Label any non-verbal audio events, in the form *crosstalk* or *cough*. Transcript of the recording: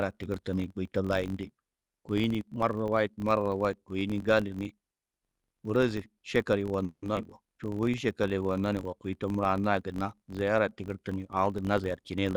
tigirtu ni kôi to layindi. Kôi ni marra waid, marra waid, kôi ni gali ni ôroze šekel yugonnó ni *unintelligible* šekel yugonnó ni yugó, kôi to muro anna-ã gunna ziyara tigirtu ni, aũ gunna ziyerčini,